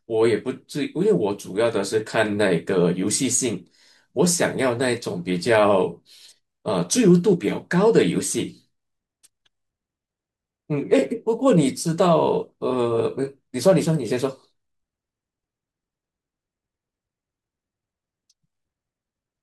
我也不至，因为我主要的是看那个游戏性，我想要那种比较呃自由度比较高的游戏。嗯，诶，不过你知道，呃，你说，你说，你先说。